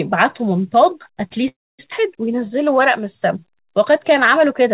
يبعتوا منطاد اتليست واحد وينزلوا ورق من السما وقد كان عملوا كده